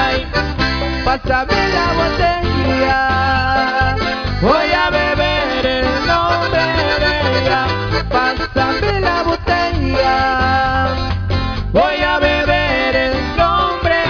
y Pásame la botella